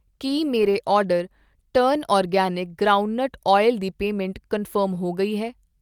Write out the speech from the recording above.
ਕੀ ਮੇਰੇ order turn organic groundnut oil ਦੀ payment confirm ਹੋ ਗਈ ਹੈ?